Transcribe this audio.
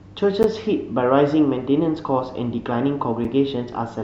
churches hit by rising maintenance cost and declining congregations are